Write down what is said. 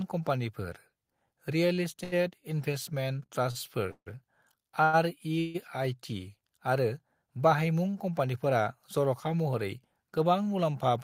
कम्पानिफोर, real estate investment ट्रास्टफोर (REIT), आरो बाहायमुं कम्पानिफोरा जर'खा महरै गोबां मुलाम्फा